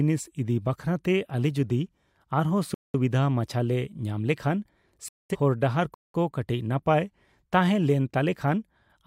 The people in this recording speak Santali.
ᱡᱤᱱᱤᱥ ᱤᱫᱤ ᱵᱟᱠᱷᱨᱟᱛᱮ ᱟᱞᱮ ᱡᱚᱫᱤ ᱟᱨᱦᱚ ᱥᱩᱵᱤᱫᱷ ᱢᱟᱪᱷᱟᱞᱮ ᱧᱟᱢᱞᱮᱠᱷᱟᱱ ᱦᱚᱨ ᱰᱟᱦᱟᱨ ᱠᱚ ᱠᱟᱴᱤᱪ ᱱᱟᱯᱟᱭ ᱛᱟᱦᱮᱸ ᱞᱮᱱᱛᱟᱞᱮᱠᱷᱟᱱ